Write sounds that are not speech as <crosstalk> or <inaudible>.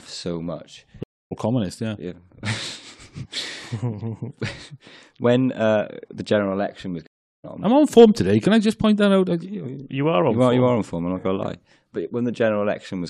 so much. communist, yeah. Yeah. <laughs> when uh, the general election was on, I'm on form today. Can I just point that out? You, you are on. You are, form. you are on form. I'm not gonna lie. But when the general election was